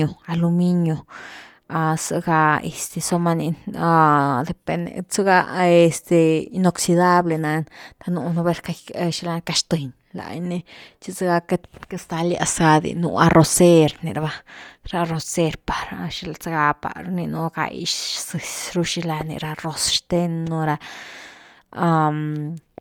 aluminio-aluminio, zega este, soman ni depende zega este inoxidable nani, per nuni nú vez lani rcaxtën lañni, chi zega queity-queity stalias ga din, nú arrocer rni rava, ra arrocer sega par rninu gai zezy ru xilani ra roz xten nú ra, ha